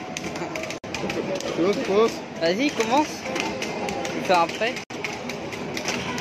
Vas-y, commence. Tu fais un prêt.